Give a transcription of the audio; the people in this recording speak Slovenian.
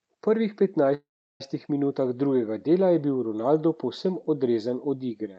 V prvih petnajstih minutah drugega dela je bil Ronaldo povsem odrezan od igre.